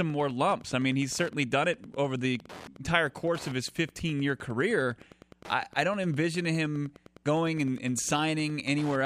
more lumps? I mean, he's certainly done it over the entire course of his 15 year career. I, I don't envision him going and, and, signing anywhere